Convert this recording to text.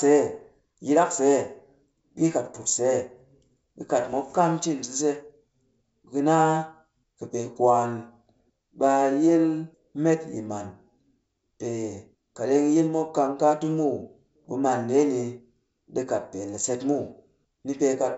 see, yi ɗak see, ɓe yi kat put see. Ɓe kat mop kat cin sise, ɓe ka naa kɨpee kwaan, ɓe a yil met yi man. Pee kat ɗeng yil mop kang kaatu muw, ɓe man ndeeni ɗi kat pee. le set muw. Nipee kat